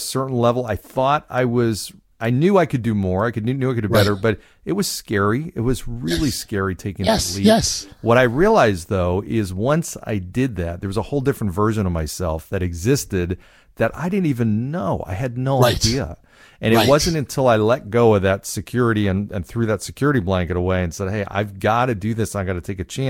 certain level. I thought I was. I knew I could do more. I could knew I could do better, but it was scary. It was really yes. scary taking yes, that leap. Yes. What I realized though is once I did that, there was a whole different version of myself that existed that I didn't even know. I had no right. idea. And right. it wasn't until I let go of that security and, and threw that security blanket away and said, Hey, I've got to do this. I got to take a chance.